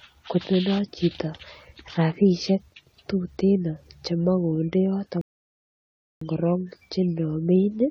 kotindoi chito rapiishek tuteen chemakondeyoto korook chenyoomen.